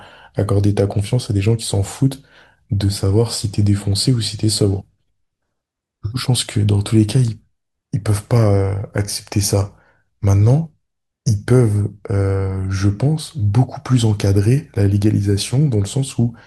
accorder ta confiance à des gens qui s'en foutent de savoir si t'es défoncé ou si t'es sobre. Je pense que dans tous les cas, ils, ils peuvent pas euh, accepter ça. Maintenant, ils peuvent, euh, je pense, beaucoup plus encadrer la légalisation dans le sens où